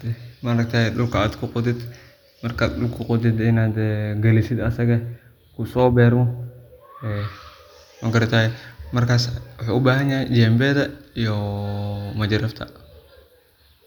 maaragtaye dhulka aad ku qodid ,galisid asaga uso bermo ,maaragtaye wuxu u bahan yahay jembeda iyo majarafta.